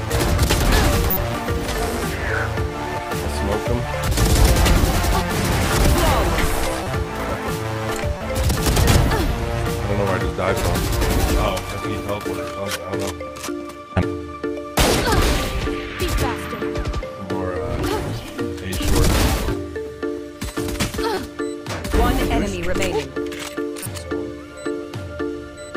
don't know I just died from. Oh, I need help with it. I don't know.